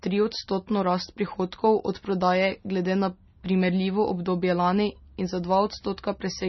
triodstotno rast prihodkov od prodaje glede na primerljivo obdobje lani in za dva odstotka presegla